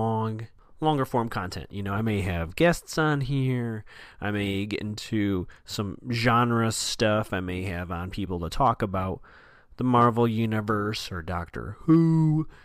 long longer form content. You know, I may have guests on here. I may get into some genre stuff. I may have on people to talk about the Marvel Universe or Doctor Who